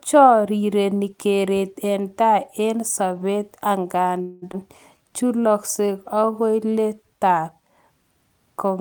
kochorireni keret en tai en sobet, angandan chulokse agoi leetab